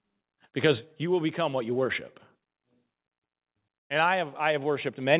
Because you will become what you worship. And I have, I have worshiped many